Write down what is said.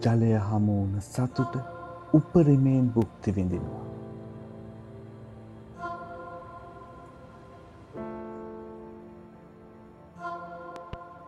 ජලය හමුවන සතුට උපරිමයෙන් බුක්ති විඳිනවා